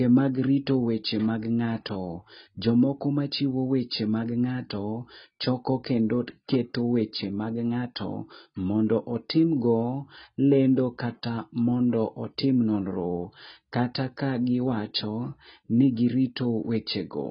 mag rito weche mag ng'ato: jomoko ma chiwo weche mag ng'ato, choko kendo keto weche mag ng'ato. Mondo otim go lendo kata mondo otim nonro. Kata ka giwacho ni gitito weche go.